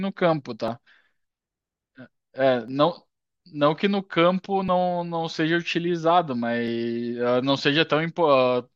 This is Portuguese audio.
no campo, tá? É, não, não que no campo não, não seja utilizado, mas ah, não seja tão, impo- ah,